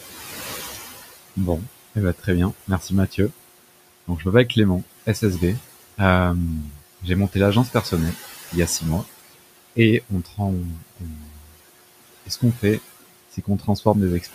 Bon, et eh ben, très bien. Merci Mathieu. Donc, je m'appelle Clément, SSB. j'ai monté l'agence personnelle il y a six mois. Et on, on... Et ce qu'on fait, c'est qu'on transforme des experts